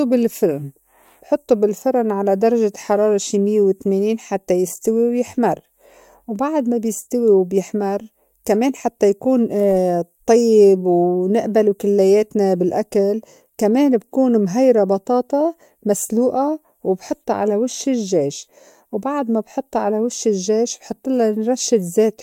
بالفِرِن. بحطّو بالفرن على درجة حرارة شي ميّة وتمانين حتّى يستوي ويحْمَر. وبعد ما بيستوي وبيحمر كمان حتّى يكون طيّب ونقبله كلّياتنا بالأكل، كمان بكون مهيرة بطاطا مسلوقة وبحطّا على وش الجّاج. وبعد مابحطّا على وش الجّاح بحطلّا رشّة زيت